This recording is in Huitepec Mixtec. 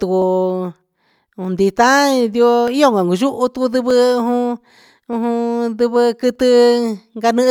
nduta ian xuhu ndivɨ ujun ndivɨ quiti